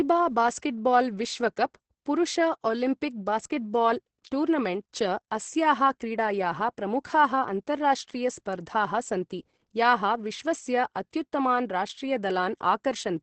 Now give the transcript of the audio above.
ऴीबा basketball विश्वकप्, पुरुष Olympic basketball tournament च अस्याः क्रीडायाः प्रमुखाः अन्ताराष्ट्रिय स्पर्धाः सन्ति, याः विश्वस्य अत्युत्तमान् राष्ट्रिय दलान् आकर्षन्ति।